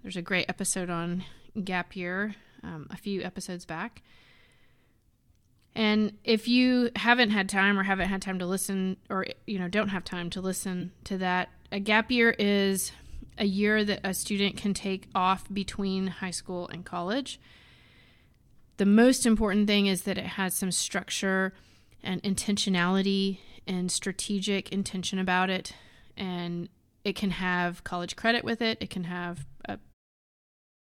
There's a great episode on gap year um, a few episodes back. And if you haven't had time or haven't had time to listen or you know don't have time to listen to that, a gap year is a year that a student can take off between high school and college. The most important thing is that it has some structure and intentionality and strategic intention about it. And it can have college credit with it, it can have a structured program.